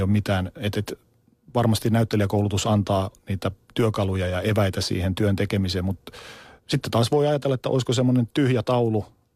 ole mitään, että et, varmasti näyttelijäkoulutus antaa niitä työkaluja ja eväitä siihen työn tekemiseen, mutta sitten taas voi ajatella, että olisiko semmoinen tyhjä taulu